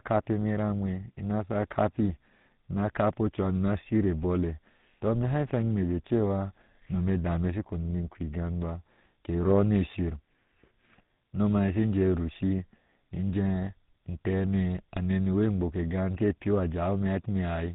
kape eme iraŋe ina sha kappi ina kappi ochunano ina shire ebole toh ime hai hweŋime bin khuh igan ba ice roo nike shir uinom haai she jeeyir ushi ijee intee eme a nene wei nkgbok egan ke peu a jawi ime ati ime dae.